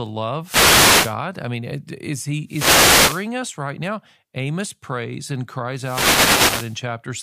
love of God? I mean, is he is he stirring us right now? Amos prays and cries out to God in chapter